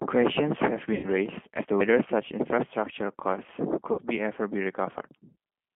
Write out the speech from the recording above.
Questions have been raised as to whether such infrastructure costs could ever be recovered.